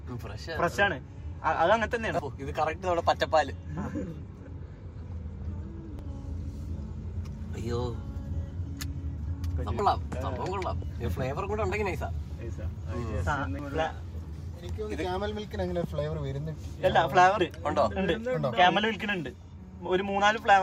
fresh ആണ് ഇത് നമ്മുടെ പച്ചപ്പാല് അയ്യോ സംഭവം കൊള്ളാം സംഭവം കൊള്ളാം ഫ്ലേവർ കൂടെ ഉണ്ടെങ്കിൽ നൈസാ അങ്ങനെ ഫ്ലേവർ ഫ്ലേവർ ഉണ്ട് ഉണ്ടോ ഉണ്ട് ഒരു മൂന്നാല് ഫ്ലേവർ